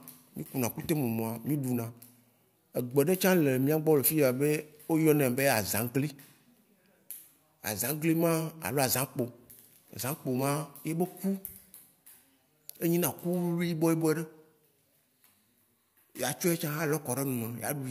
mí kuna akute mumu mí ɖuna. Egbe ɖe tsã le mía gbɔ le fia be oyɔnɛ be azãgli, azãgli ma alo azãkpo, azãkpo ma ye ne ku enyi na eku wuwuli boɖiboɖe. Ya tsɔ etsã tsɔ kɔɖe me ya ɖui,